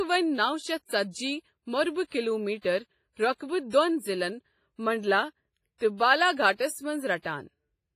وۄنۍ نَو شیتھ ژتجی مربع کلوٗمیٹر رۄقبہٕ دوٚن ضِلعن منڈلا تہٕ بالاگھاٹَس منٛز رَٹان۔